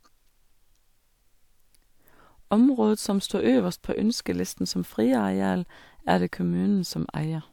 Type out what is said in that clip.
Området som sto øverst på ønskelisten som friareal, er det kommunen som eier.